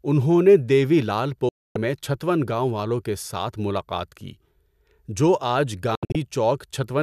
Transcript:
انہوں نے دیوی لعل پوکر میں چھتون گاؤں والوں کے ساتھ ملاقات کی، جو آج گاندھی چوک چھتون